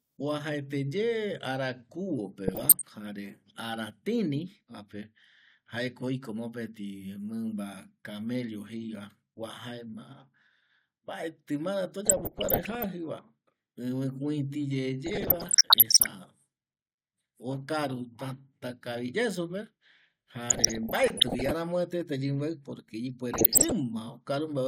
Oajaeteye arakuvo peva jare aratini vape jaeko oiko mopeti mimba kamello jeiva kua jaema mbaeti maratu oyapo kuarai jajiva, ivikuiti yeyeva esa okaru täta kavi yae supe jare mbaetivi aramuetete yimbiai porque ipuere ima okarumbae